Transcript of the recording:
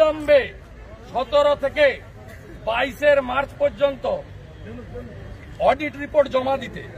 অবিলম্বে সতেরো থেকে বাইশের মার্চ পর্যন্ত অডিট রিপোর্ট জমা দিতে